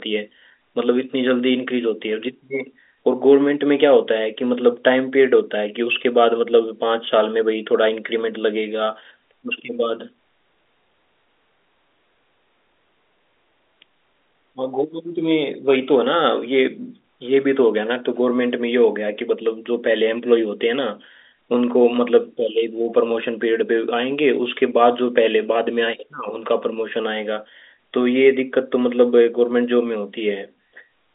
है मतलब इतनी जल्दी इंक्रीज होती है जितनी और गवर्नमेंट में क्या होता है कि मतलब टाइम पीरियड होता है कि उसके बाद मतलब पाँच साल में भाई थोड़ा इंक्रीमेंट लगेगा उसके बाद हाँ गवर्नमेंट में वही तो है ना ये ये भी तो हो गया ना तो गवर्नमेंट में ये हो गया कि मतलब जो पहले एम्प्लॉय होते हैं ना उनको मतलब पहले वो प्रमोशन पीरियड पे आएंगे उसके बाद जो पहले बाद में आए हैं ना उनका प्रमोशन आएगा तो ये दिक्कत तो मतलब गवर्नमेंट जॉब में होती है